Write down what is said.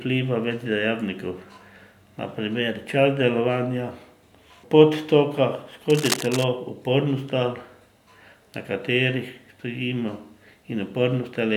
vpliva več dejavnikov, na primer čas delovanja, pot toka skozi telo, upornost tal, na katerih stojimo, in upornost